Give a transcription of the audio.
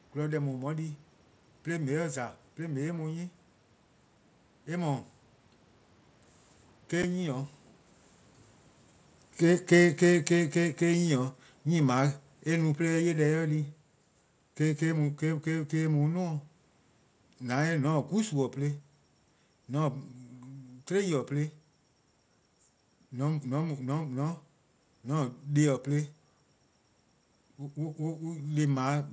kpon deh :daa dih :on 'ye di, 'de :on 'ye-eh 'o :za :on 'ye-eh on 'nyi, :yee' eh :mor, eh 'nyne 'o. eh 'nyne 'o, 'nyne :dao' me-: eh no 'de eh 'ye deh eh di. me-: eh mu on 'duo:-'. :an 'jeh :mor :on taa good-a plo, :on taa' 'tiei'-a plo :mor :on taa deh+ plo, 'an deh+ :dao' :eh '.